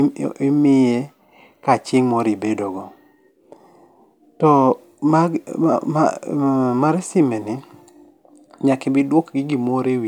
im imie ka chieng' moro ibedogo. To mag ma mar sime ni, nyaka ibidwuok gi gimoro e